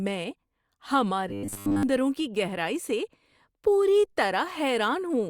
میں ہمارے سمندروں کی گہرائی سے پوری طرح حیران ہوں!